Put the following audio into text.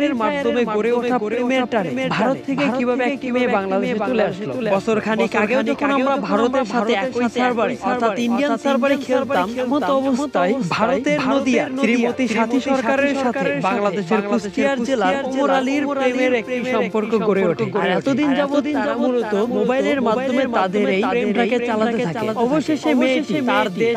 free ফায়ারের মাধ্যমে গড়ে ওঠা প্রেমের টানে ভারত থেকে কিভাবে একটি মেয়ে বাংলাদেশে চলে আসলো বছর খানিক আগেও যখন আমরা ভারতের সাথে একই সার্ভারে অর্থাৎ ইন্ডিয়ান সার্ভারে খেলতাম এমন অবস্থায় ভারতের নদিয়ার শ্রীমতী সাথী সরকারের সাথে বাংলাদেশের কুষ্টিয়ার জেলার ওমর আলীর প্রেমের একটি সম্পর্ক গড়ে ওঠে আর এতদিন যাবৎ তারা মূলত মোবাইলের মাধ্যমে তাদের এই প্রেমটাকে চালাতে থাকে অবশেষে মেয়েটি